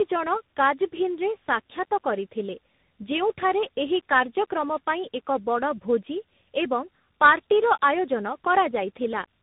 ଦୁଇଜଣ କାଜଭିନରେ ସାକ୍ଷାତ କରିଥିଲେ, ଯେଉଁଠାରେ ଏହି କାର୍ଯ୍ୟକ୍ରମ ପାଇଁ ଏକ ବଡ଼ ଭୋଜି ଏବଂ ପାର୍ଟିର ଆୟୋଜନ କରାଯାଇଥିଲା ।